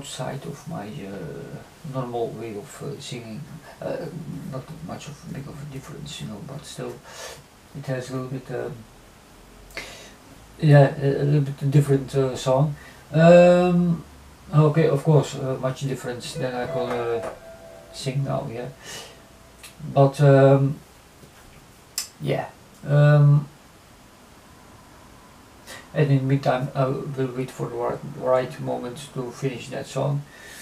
of my uh, normal way of uh, singing. Uh, not much of big of a difference, you know, but still, it has a little bit, um, yeah, a little bit different uh, song. Um, okay, of course, uh, much difference than I can sing now, yeah. But um, yeah. Um, and in the meantime I will wait for the right moment to finish that song.